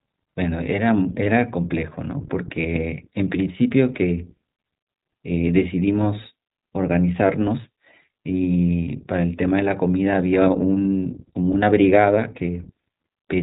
Bueno, era, era complejo, ¿no? Porque en principio que eh, decidimos organizarnos y para el tema de la comida había un, como una brigada que